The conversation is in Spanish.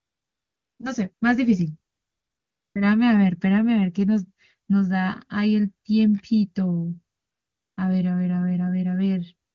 no sé, más difícil. Espérame, a ver, espérame, a ver, que nos, nos da ahí el tiempito. A ver, a ver, a ver, a ver, a ver,